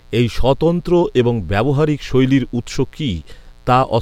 এই স্বতন্ত্র এবং ব্যবহারিক শৈলীর উৎস কী, তা